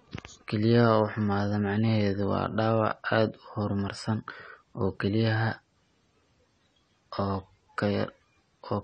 Kelyaha oo xumaada macnaheedu waa dhaawac aad u horumarsan oo kelyaha ah oo